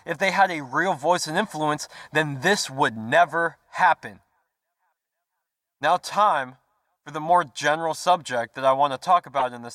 if they had a real voice and influence, then this would never happen. Now, time for the more general subject that I want to talk about in this